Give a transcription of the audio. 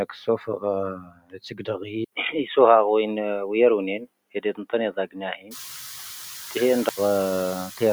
ⵏⴰⴽⵙⵓⴼⴰⵇⴰ ⵜⵙⵢⴳⴷⴰⵇⵉ ⵉⵙⵓⵀⴰⵇⴻⵏ ⵢⴰⵔⵓⵏⵉⵏ,. ⵀⴻⴷⴻ ⴷⵉⵏⵜⴰⵏⴻⵣⴰⵇ ⵏⴰⵀⵉⵏ,. ⵜⴻⵀⵉⵏ ⴷⴰⴳⴰ